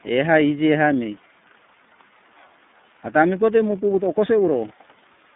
Eha iji ehami ata ami kote muku uto kose uro